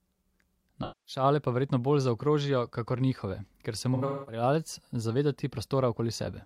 šale pa verjetno bolj zaokrožijo kakor njihove, ker se mora ustvarjalec zavedati prostora okoli sebe.